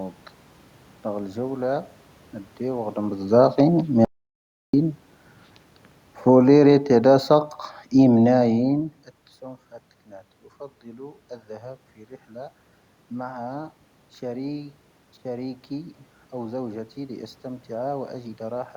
ʻⵊⴰⵡⵍⴰ ʻⴰⴷⴷⴻ ʻⵡⴰⴳⴷⵓⵎ ʻⵣⴰⴽⵉⵏ ʻⵎⵉʻⵇⵜⴰⵎ ʻⵜⵉⵍ. ʻⴼoⵍⴻⵔⴻ ʻⵜⵉⴷⴰⵙⴰⴽ ʻⴻⴻⵎ ⵏⴰⵉⵏ ʻⴻⵜⴽⵉⵏⴰⵜ. ʻⵡⵓⴼⴰⴷⴷⵉⵍ ʻⴰⴷⴷⴻ ʻⴰⴱ ⴼī ⵔⵉⵀⵍⴰ ʻⵎⴰʻⴰ ʻⵙⵀⴰⵔⴻⴻ ʻⵜʻⴰⵔⴻⴻ ⴽⵉ ʻⴰⵡ ⵣⴰⵡⵊⴰⵜⴻ ʻⴷⵉ ʻⵉⵙⵜⴰⵎⵜⴻ ʻⴰⵡ ʻⴰⵊⵉⴷ ʻⵔⴰⵀⴰⵜ